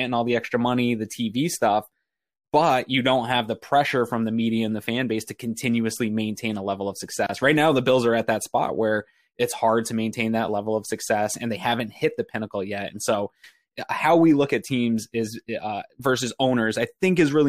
getting all the extra money, the TV stuff, but you don't have the pressure from the media and the fan base to continuously maintain a level of success. Right now, the Bills are at that spot where it's hard to maintain that level of success, and they haven't hit the pinnacle yet, and so. Uh, how we look at teams is uh, versus owners, I think, is really